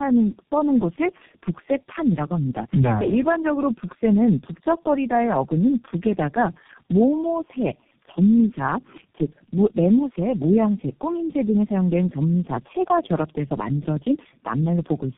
떠나는 떠는 곳을 북새판이라고 합니다. 네. 그러니까 일반적으로 북새는 북적거리다의 어근인 북의 잎에다가 모모새, 전미사, 즉 매무새, 모양새, 꾸밈새 등에 사용된 전미사 새가 결합돼서 만들어진 낱말로 보고